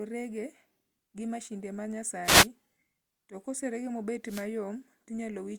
rege gi masinde ma nyasani. To koserege mobet mayom tinyalo wiche